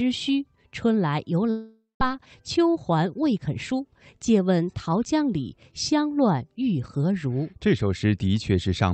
虚。春来犹发，秋还未肯舒。借问桃江里，香乱欲何如？这首诗的确是上